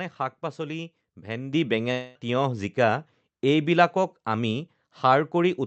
শাক-পাচলি ভেণ্ডি বেঙেনা তিয়হঁ জিকা এইবিলাকক আমি সাৰ কৰি